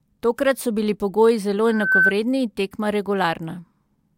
Tokrat so bili pogoji zelo enakovredni in tekma regularna.